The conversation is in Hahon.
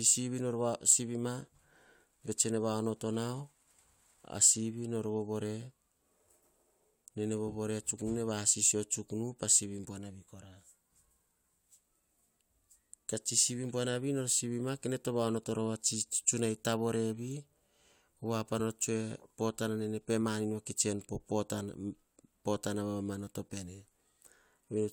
sivi nor sivma batsene va onoto nauo. A sisvi nor vovore nor, nene vovore tsuk nu buanavi kora. Ka sivik buanavi nor sivma tsuk nu buanavi kora. Ka sivo buanavi nor sivma nene vaonoto a tsutsunai tavoreni. Pa nor tsue potana nene pemanin nu o potana vavamanot pene.